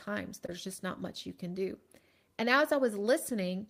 times. There's just not much you can do. And as I was listening,